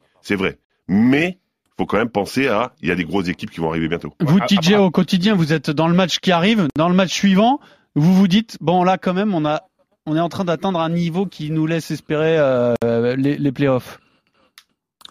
c'est vrai, mais faut quand même penser à il y a des grosses équipes qui vont arriver bientôt. Vous TJ au quotidien, vous êtes dans le match qui arrive, dans le match suivant, vous vous dites bon là quand même on a on est en train d'atteindre un niveau qui nous laisse espérer euh, les, playoffs